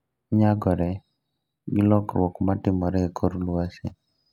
nyagore gi lokruok ma timore e kor lwasi.